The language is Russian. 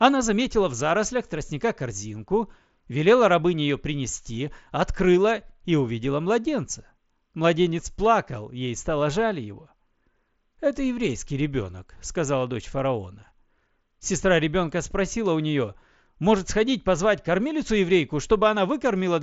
Она заметила в зарослях тростника корзинку – велела рабыне ее принести, открыла и увидела младенца. Младенец плакал, ей стало жаль его. «Это еврейский ребенок», — сказала дочь фараона. Сестра ребенка спросила у нее, «Может, сходить позвать кормилицу-еврейку, чтобы она выкормила